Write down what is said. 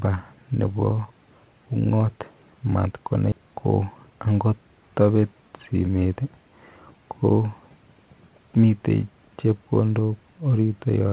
nebo ungot maat konai ko angot kobet simet komiten chepkondok orit